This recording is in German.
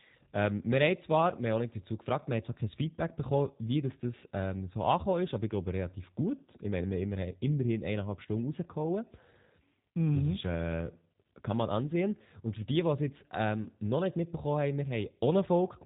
Ähm, wir haben zwar, wir haben auch nicht dazu gefragt, wir haben zwar kein Feedback bekommen, wie das, das ähm, so angekommen ist, aber ich glaube relativ gut. Ich meine, wir haben immerhin eineinhalb Stunden rausgehauen. Mhm. Das ist äh, kann man ansehen. Und für die, die es jetzt ähm, noch nicht mitbekommen haben, wir haben auch eine Folge